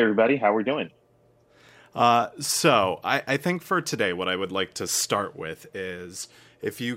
everybody. How are we doing? Uh, so, I, I think for today, what I would like to start with is if you